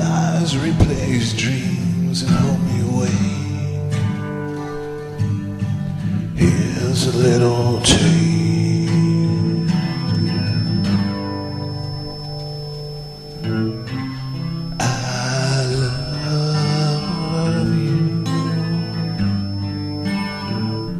Realize, replace dreams and hold me awake. Here's a little change.